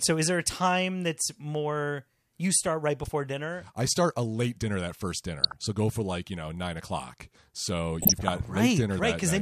So is there a time that's more? You start right before dinner. I start a late dinner that first dinner. So go for like you know nine o'clock. So you've got oh, late Right, dinner right. Because then